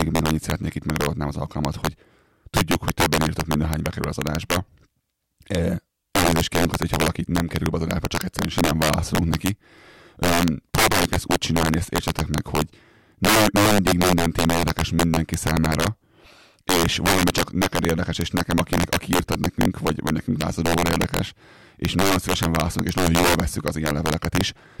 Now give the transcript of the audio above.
még annyit szeretnék itt megragadnám az alkalmat, hogy tudjuk, hogy többen írtok, mint hány bekerül az adásba. E, elnézést kérünk az, hogyha valaki nem kerül be az adásba, csak egyszerűen simán válaszolunk neki. Próbáljuk ezt úgy csinálni, ezt értsetek meg, hogy nem mindig minden téma érdekes mindenki számára, és van, ami csak neked érdekes, és nekem, akinek, aki írtad nekünk, vagy, vagy nekünk lázadóval érdekes, és nagyon szívesen válaszolunk, és nagyon jól veszük az ilyen leveleket is,